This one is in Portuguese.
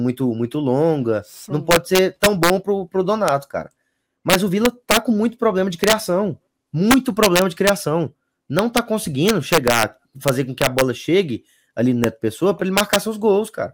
muito muito longa. Sim. Não pode ser tão bom pro, pro Donato, cara. Mas o Vila tá com muito problema de criação. Muito problema de criação. Não tá conseguindo chegar, fazer com que a bola chegue ali no Neto Pessoa para ele marcar seus gols, cara.